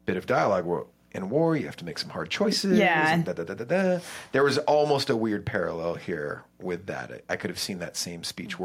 bit of dialogue. Where in war, you have to make some hard choices. Yeah. Da, da, da, there was almost a weird parallel here with that. I could have seen that same speech